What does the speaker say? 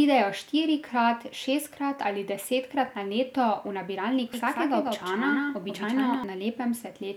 Pridejo štirikrat, šestkrat ali desetkrat na leto v nabiralnik vsakega občana, običajno na lepem svetlečem